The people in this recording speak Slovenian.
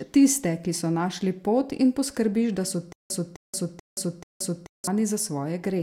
tiste, ki so našli pot, in poskrbiš, da so kaznovani za svoje